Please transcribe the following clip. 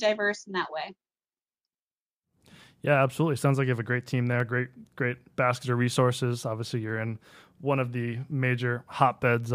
diverse in that way. Yeah, absolutely. Sounds like you have a great team there. Great, great basket of resources. Obviously, you're in one of the major hotbeds